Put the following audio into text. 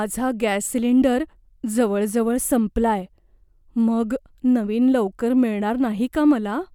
माझा gas cylinder जवळजवळ संपलाय. मग नवीन लवकर मिळणार नाही का मला?